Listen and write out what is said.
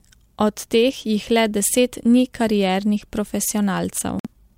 Od teh jih le deset ni kariernih profesionalcev.